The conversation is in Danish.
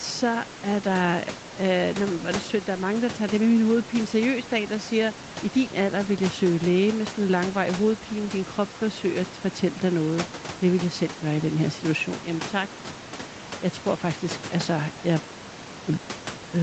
så er der, øh, når, hvor det sødt, der er mange, der tager det med min hovedpine seriøst af, der siger, i din alder vil jeg søge læge med sådan en langvej hovedpine, din krop forsøger at fortælle dig noget. Det vil jeg selv gøre i den her situation. Jamen tak. Jeg tror faktisk, altså, jeg, hvad